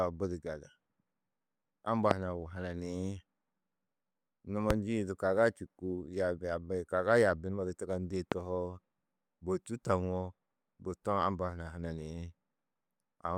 lau budi gali. Amba hunã hananiĩ, numo njîĩ du kaga čûku, kaga yaabi numa du tugandîe tohoo, bôtu tawo, bôtu-ã amba hunã hananiĩ. Aũ